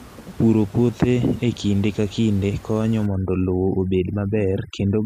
Puro puothe e kinde ka kinde konyo mondo lowo obed maber kendo